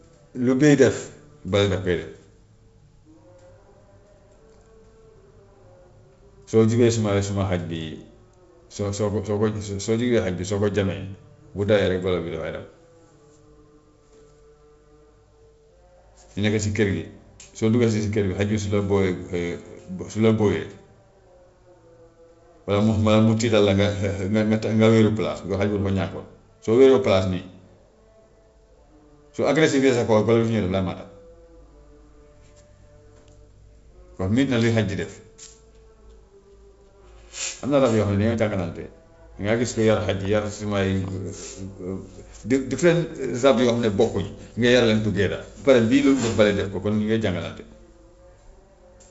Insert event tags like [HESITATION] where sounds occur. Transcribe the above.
lu kii def bële da koy def. [NOISE] soo jegee suma suma xaj bi soo soo ko soo ko jegee xaj bi soo ko jamee bu dawee rek golo bi dafay daw. [NOISE] nekk si kër gi soo duggee si kër gi xaj bi su la mbówee rek [HESITATION] su la mbówee [NOISE] walla mu walla mu tiital la nga [HESITATION] nga wéeru palaas [UNINTELLIGIBLE] soo wéeroo palaas nii su aggréssif sa kaw golo su ñëwee daf laa màtta [NOISE] kooku nekk la li xaj di def. [NOISE] am na rab yoo xam ne dañoo jàngalante, dangay gis ku yar xaj, yar sumay [HESITATION] di- different rab yoo xam ne bokkuñ nga yar leen together ba pare [NOISE] [UNINTELLIGIBLE] ba pare def ko kon ñu ngee jàngalante